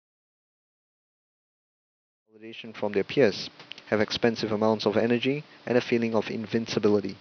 as youths a vast majority seek validation from their peers have expansive amounts of energy and a feeling of invincibility